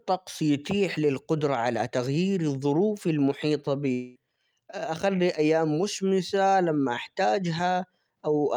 الطقس يتيح لي القدرة على تغيير الظروف المحيطة بي، أخلي أيام مشمسة لما أحتاجها، أو